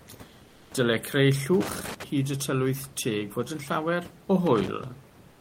Dylai creu llwch hyd y tylwyth teg fod yn llawer o hwyl.